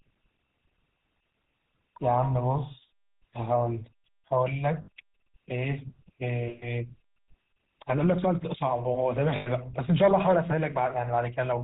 يا عم بص هقول هقول لك ايه ايه هنقول لك سؤال صعب هو سامحني بقى بس ان شاء الله هحاول اسهل لك بعد يعني بعد كده لو